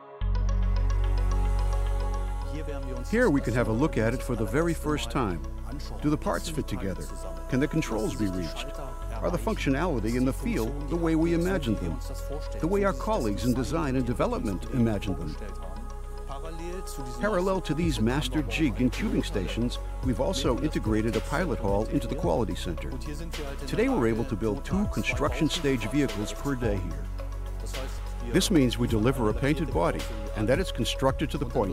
Here we can have a look at it for the very first time. Do the parts fit together? Can the controls be reached? are the functionality and the feel the way we imagined them, the way our colleagues in design and development imagined them. Parallel to these master jig and cubing stations, we've also integrated a pilot hall into the quality center. Today we're able to build two construction stage vehicles per day here. This means we deliver a painted body and that it's constructed to the point